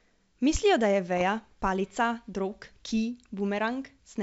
Mislijo, da je veja, palica, drog, kij, bumerang,